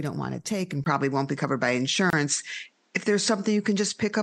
don't want to take and probably won't be covered by insurance if there's something you can just pick